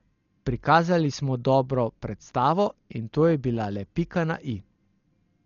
Prikazali smo dobro predstavo in to je bila le pika na i.